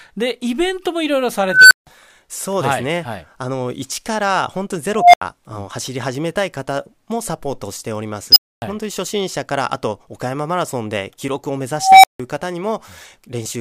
でイベントもいろいろさそうですね、はいはい、あの1から本当にゼらあの走り始めたい方もサポートしておりますい、本当に初心者からあと岡山マラソンで記録を目指いう方にも練習